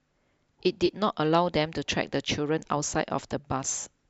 it did not allow them to track the children outside of the bus